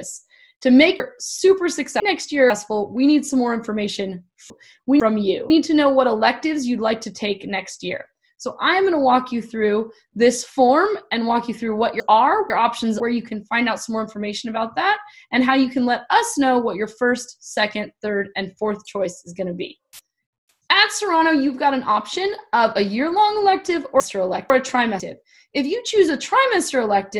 To make next year super successful, we need some more information from you. We need to know what electives you'd like to take next year. So I'm going to walk you through this form and walk you through what your options are, where you can find out some more information about that, and how you can let us know what your first, second, third, and fourth choice is going to be. At Serrano, you've got an option of a year long elective or a trimester elective. If you choose a trimester elective,